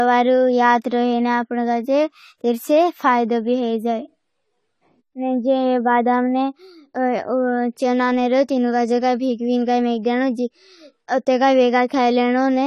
वारु या रहेने। आपने जोगर ते से फायद भी हो जाए। जोगर बादाम ने चना ने रत तेने जोगर। ते काई फिक्वीन काई में देनो। ते काई बेगार खाई लेनो और